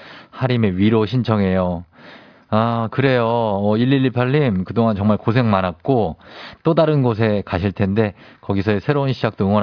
하림의 위로 신청해요. 아, 그래요. 어, 1118님, 그동안 정말 고생 많았고, 또 다른 곳에 가실 텐데, 거기서의 새로운 시작도